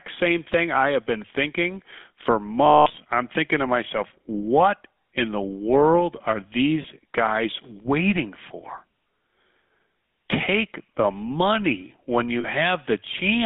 same thing I have been thinking for months. I'm thinking to myself, what in the world are these guys waiting for? Take the money when you have the chance.